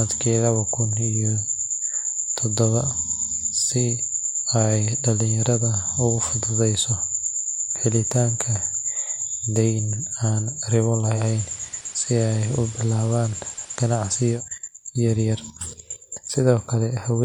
sanadkii laba kun iyo toddoba si ay dhalinyarada ugu fududeyso helitaanka deyn aan ribo lahayn si ay u bilaabaan ganacsiyo yaryar. Sidoo kale,